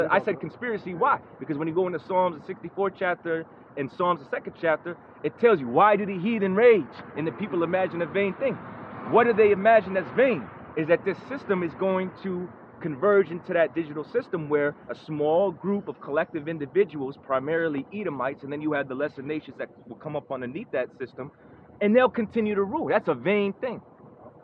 I said conspiracy. Why? Because when you go into Psalms, the 64 chapter, and Psalms, the second chapter, it tells you why do the heathen rage and the people imagine a vain thing? What do they imagine that's vain? Is that this system is going to converge into that digital system where a small group of collective individuals, primarily Edomites, and then you have the lesser nations that will come up underneath that system, and they'll continue to rule. That's a vain thing,